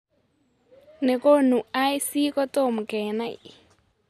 Ne konu IC kotom kenai